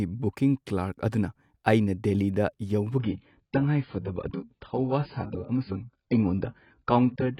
booking ꯀꯂꯔꯛ ꯑꯗꯨꯅ ꯑꯩꯅ ꯗꯦꯜꯂꯤꯗ ꯌꯧꯕꯒꯤ ꯇꯉꯥꯏꯐꯗꯕ ꯑꯗꯨ ꯊꯧꯋꯥ ꯁꯥꯗꯕ ꯑꯃꯁꯨꯡ ꯑꯩꯉꯣꯟꯗ ꯀꯥꯎꯟꯇꯔꯗꯒꯤ